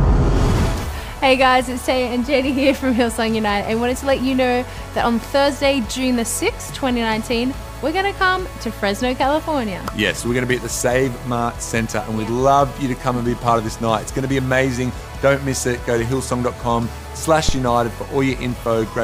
Hey guys, it's Tay and Jenny here from Hillsong United, and wanted to let you know that on Thursday, June the 6th, 2019, we're going to come to Fresno, California. Yes, we're going to be at the Save Mart Center and we'd love you to come and be part of this night. It's going to be amazing. Don't miss it. Go to hillsong.com slash united for all your info. Grab